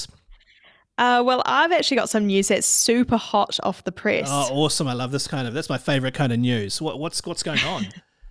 Uh, well, I've actually got some news that's super hot off the press. Oh, awesome! I love this kind of. That's my favorite kind of news. What, what's what's going on?